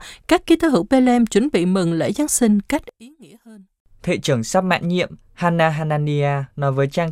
các ký tơ hữu Bethlehem chuẩn bị mừng lễ Giáng sinh cách ý nghĩa hơn. Thị trưởng sắp mãn nhiệm Hannah Hanania nói với trang